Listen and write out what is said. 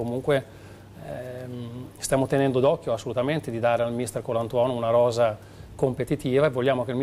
comunque Ehm, stiamo tenendo d'occhio assolutamente di dare al mister Colantuono una rosa competitiva e vogliamo che il